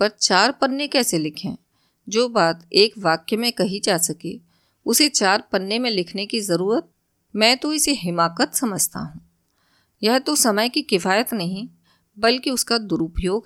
पर चार पन्ने कैसे लिखें जो बात एक वाक्य में कही जा सके उसे चार पन्ने में लिखने की ज़रूरत मैं तो इसे हिमाकत समझता हूँ यह तो समय की किफ़ायत नहीं बल्कि उसका दुरुपयोग